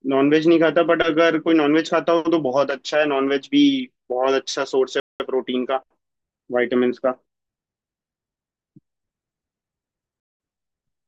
nonveg नहीं खाता but अगर कोई नॉनवेज खाता हो तो बहुत अच्छा है नॉनवेज भी बहुत अच्छा सोर्स है प्रोटीन का विटामिन्स का